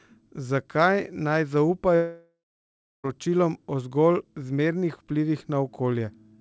Zakaj naj zaupajo poročilom o zgolj zmernih vplivih na okolje?